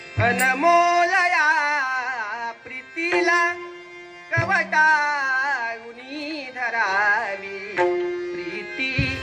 अनमोलया प्रीलावटारुनी Dharavi Preeti